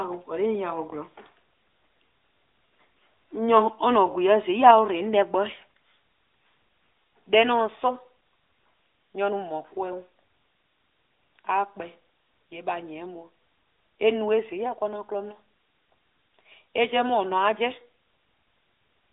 on po-a 'on 'nor yao' 'zorn, nyor :ne :gwiele' :zai' or dbo 'on deh bo 'weh. Deh 'on se-a 'sor 'de nyor no :mor koan-eh 'o :mor a 'kpa :yee' a 'nyi-eh on 'o, eh no-eh :zai' 'de 'an 'kmo 'di. Eh 'jeh "mor-: :or 'dhe-a dih-a 'jeh dhih